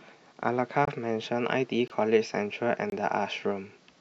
Alkaff Mansion I T College Central and The Ashram